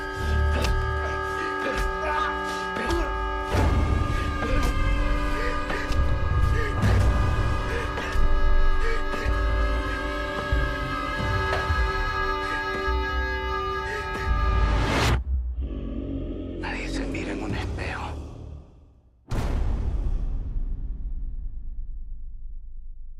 Nadie se mira en un